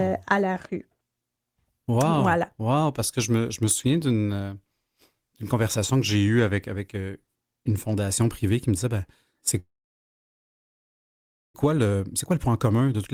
à la rue. Wow. Voilà. parce que je me, souviens euh, d'une conversation que j'ai eue avec, avec euh, une fondation privée qui me disait ben, c'est quoi, le, c'est quoi le point commun de toutes les